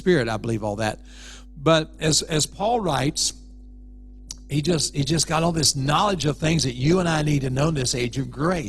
Spirit. I believe all that. But as as Paul writes he just he just got all this knowledge of things that you and I need to know in this age of grace.